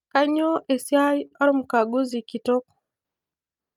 Kanyio esiai ormkaguzi kitok?